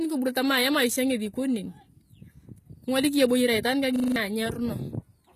kibura tamaa emaisha ngesi ikoni neni kingolik iyong eboyer aitaan kanginia nyeruno